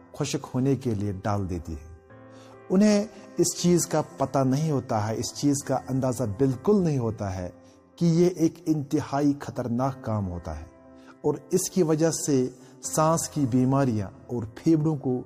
खुशक होने के लिए डाल देती है उन्हें इस चीज़ का पता नहीं होता है इस चीज़ का अंदाज़ा बिल्कुल नहीं होता है कि ये एक इंतहाई ख़तरनाक काम होता है और इसकी वजह से सांस की बीमारियां और फेफड़ों को